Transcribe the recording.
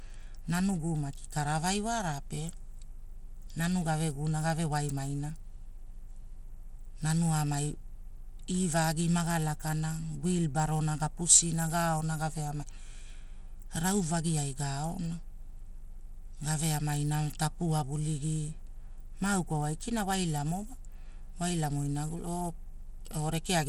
Nanu guu maki karawai wara pe, nanu gave guura gave waimaina. iva maga lakana wilbarona gapusina gaona gaveamaina, rauvagi ai gaona, geve amaina tapua guligi, maa au kwaua aikina, walinamo wa wailamo, rekea